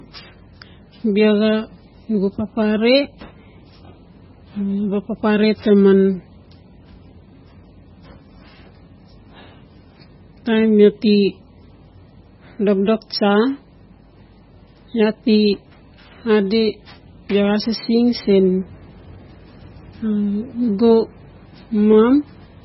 biaxa nugu papare iaa ba papare taman, taim iaa ti dokdok tsa iaa ti adi biaxo asising siin nugu mom.